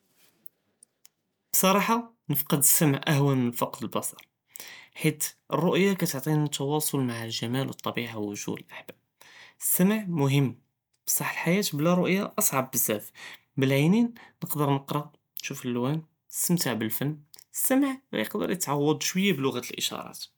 בסרחה נפקד א-סמע אהון מן פקד אלבסר, חית אלרויאה קטעטינה אלתואסול מע ג'מאל אלטביעה ו ווד'וה אלאח'אב, א-סמע מחם, בסח אלחייאה בלא רויאה אסעב בזאף, בלאיין נכדר נקרא תשוטף אלאלואן נסתמתע בבנ אלסמע ג'י קטעדר יתעווד שוייה בלוגת אלאשאראת.